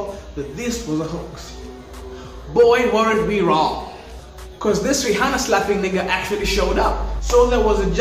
that this was a hoax. Boy, weren't we wrong because this Rihanna slapping nigga actually showed up. So there was a